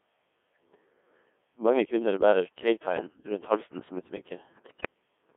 Mange kvinner bærer keitai-en rundt halsen som et smykke.